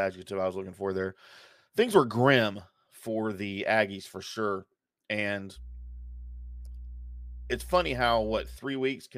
adjective I was looking for there. Things were grim for the Aggies for sure. And it's funny how what three weeks